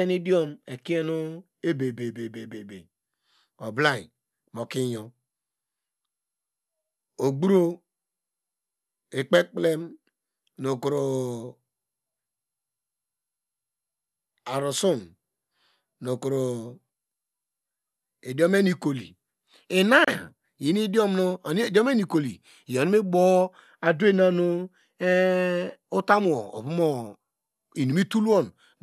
nu idiom ekienu ebe ebe ebe, oblayi, mukiye iyo, ogboro, ikpekpilem nuko aruson, nukro idom enikoli ubow nu utany wo inum itul won